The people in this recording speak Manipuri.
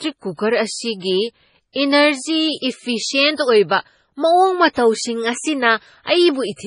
ꯀꯨꯀꯔ ꯑꯁꯤꯒꯤ ꯏꯅꯔꯖꯤ ꯑꯦꯐꯤꯁꯤꯑꯦꯟꯠ ꯑꯣꯏꯕ ꯃꯑꯣꯡ ꯃꯇꯧꯁꯤꯡ ꯑꯁꯤꯅ ꯑꯩꯕꯨ ꯏꯊꯤꯜ